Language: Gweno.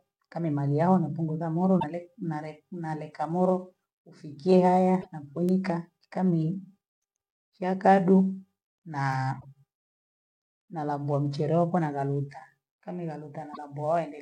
kama imaliao napunguza moro nale- nale- naleka moro ufikaaya na kunika kamimu, kia kadu na- nalambua mchele wakwe nakaluta, kani kaluta nalambua wao waendelea